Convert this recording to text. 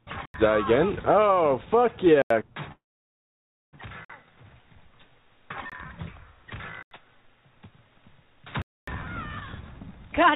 Die again? Oh, fuck yeah! God